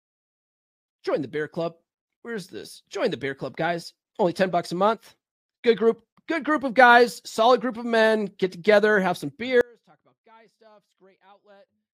join the beer club. Where's this? Join the beer club, guys only 10 bucks a month. Good group, good group of guys, solid group of men. Get together, have some beers,